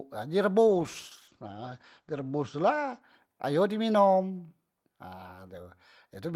di rebos, nah di rebos tula ayo di minom ha tu, he tu